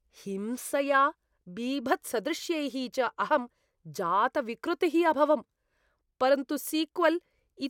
हिंसया बीभत्सदृश्यैः च अहं जातविकृतिः अभवं, परन्तु सीक्वल्